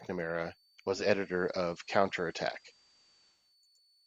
McNamara, was the editor of "Counterattack".